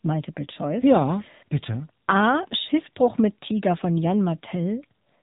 Multiple Choice. Ja, bitte. A. Schiffbruch mit Tiger von Jan Martell.